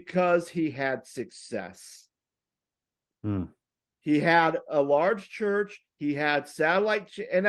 because he had success. Hmm. He had a large church. He had satellite, ch- and